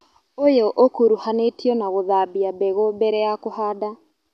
ũyũ ũkũruhanĩtio na gũthambia mbegũ mbere ya kũhanda